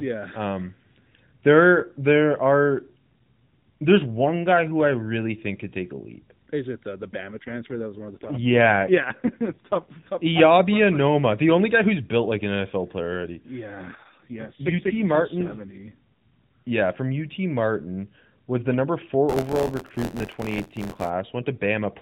Yeah. Um, there, there are. There's one guy who I really think could take a leap. Is it the the Bama transfer that was one of the top? Yeah, yeah. top top. Eyabi Anoma, the only guy who's built like an NFL player already. Yeah, yeah. UT Martin. Yeah, from UT Martin was the number four overall recruit in the 2018 class. Went to Bama,